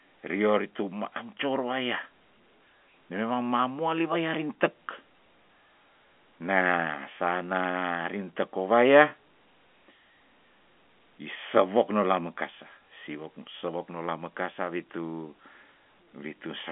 Rior itu maancor waya memang mamuali waya rintek neah sana rinteko waya isewok nola mokasa siwok sewok nola mekasa witu witu